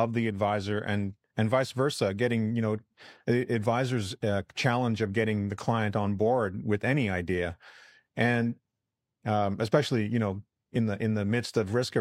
of the advisor and and vice versa getting you know advisors uh, challenge of getting the client on board with any idea and um, especially you know in the in the midst of risk